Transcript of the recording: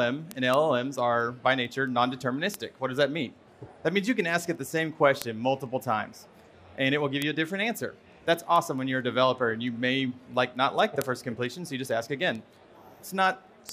and LLMs are by nature non-deterministic. What does that mean? That means you can ask it the same question multiple times, and it will give you a different answer that's awesome when you're a developer and you may like not like the first completion, so you just ask again. It's not